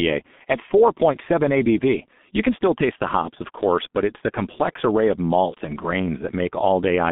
At 4.7 ABV, you can still taste the hops, of course, but it's the complex array of malts and grains that make all day